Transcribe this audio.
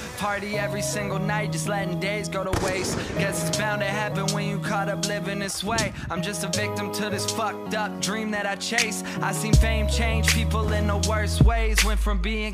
Party every single night, just letting days go to waste. Guess it's bound to happen when you caught up living this way. I'm just a victim to this fucked up dream that I chase. I seen fame change people in the worst ways. Went from being